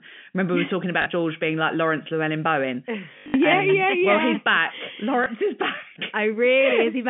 Remember we were talking about George being like Laurence Llewelyn Bowen. yeah, um, yeah, yeah. Well, he's back. Laurence is back. Oh, really? Is he